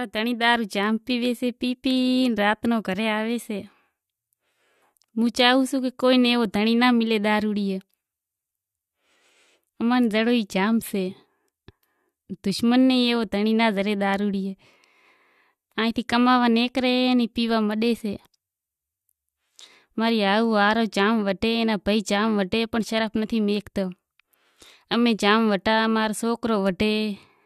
گھر را کام کراں کوئی اوشینجا ٹھاواں کوئی بھرت بھراں گھر تو ماٹی نا سے پکا گھر سے نہیں، ایک نیں کمانڑی میں پورو تھاتو نتھی تو کچا گھر ٹھراواں، گھر نوں پریوار موٹو سے ماں رو پر جگا سے نہیں ایتلی۔ آدمی نی ترن سو روپیا دہاڑی اے پوری تھاتی نتھی سوکرو ماں رو کام تے